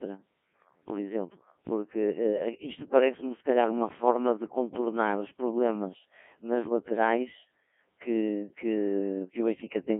por exemplo, porque uh, isto parece-me se calhar uma forma de contornar os problemas nas laterais que, que, que, o Benfica tem